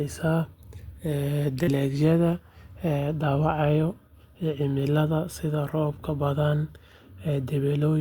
ilaalisaa dalagyada dhaawacyada cimilada sida roobab badan, dabeylo